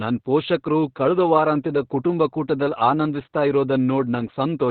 ನನ್ ಪೋಷಕ್ರು ಕಳ್ದ ವಾರಾಂತ್ಯದ ಕುಟುಂಬ ಕೂಟದಲ್ ಆನಂದಿಸ್ತ ಇರೋದನ್ ನೋಡ್ ನಂಗ್ ಸಂತೋಷ